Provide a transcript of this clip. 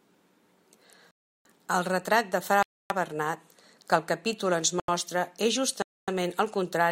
El retrat de fra Bernat que el capítol ens mostra és justament el contrari